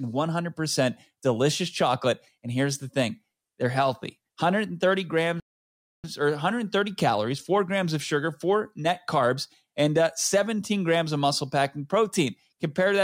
in 100% delicious chocolate. And here's the thing they're healthy 130 grams or 130 calories, four grams of sugar, four net carbs, and uh, 17 grams of muscle packing protein. Compare that